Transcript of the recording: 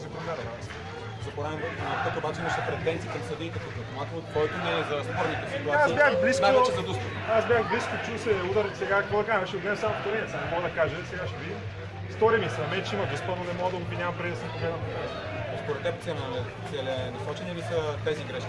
за нас за пореден път. Тук обаче имаше претенции към съдиите като Матово, твоето мнение за спорните ситуации. Аз бях близко. Най-вече за достъп. Аз бях близко, чу се удар сега, какво да кажа, ще отнем само вторият, сега не мога да кажа, сега ще видим. Стори ми се, че има безспорно, не мога да обвинявам преди да съм погледам. Според теб целенасочени ли са тези грешки